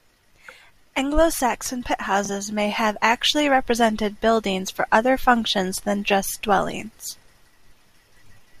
Anglo-Saxon pit-houses may have actually represented buildings for other functions than just dwellings.